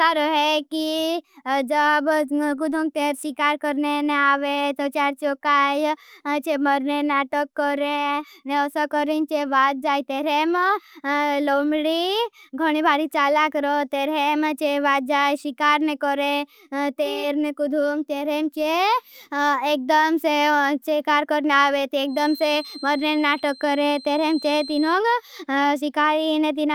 असार है। कि जब कुद्धूंग तेर शिकार करने ने आवे। तो चार चोकाई चे मरने नाठक करे ने असा करें चे। बात जाई तेर हेम लोम्डी घणिभारी चाला करो। तेर हेम चे बात जाई तेर शिकार ने करे। तेर ने कुद्धूंग तेर हेम चे एकड़म से शिकार करने आवे ते एकड़म से मरने नाठक करे। तेर हेम चे तिनोंगग शिकारी ने तिनांग